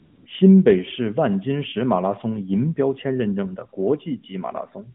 新北市万金石马拉松银标签认证的国际级马拉松